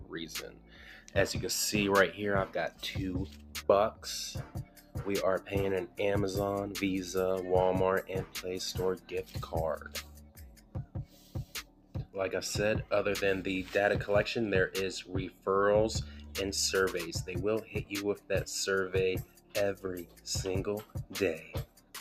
reason. As you can see right here, I've got two bucks. We are paying an Amazon, Visa, Walmart, and Play Store gift card. Like I said, other than the data collection, there is referrals and surveys. They will hit you with that survey every single day.